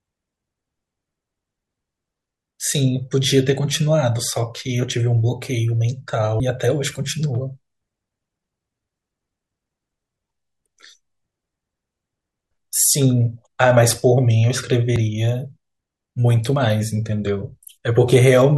Sim, podia ter continuado, só que eu tive um bloqueio mental e até hoje continua. Sim, ah, mas por mim eu escreveria Muito mais, entendeu? É porque realmente,